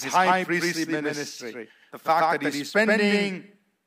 his high priestly ministry, the fact that he's spending